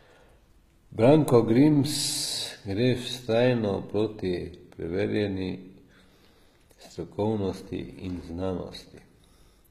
Branko Grims gre vztrajno proti preverjeni strokovnosti in znanosti.